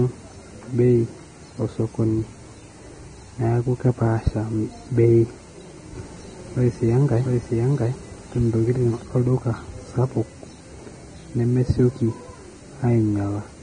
bei osokoni neaku kepaasha bei ore ntokitin olduka sapuk nemesieki ainyala